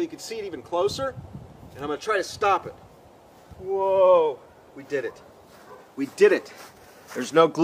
you can see it even closer. And I'm going to try to stop it. Whoa. We did it. We did it. There's no glue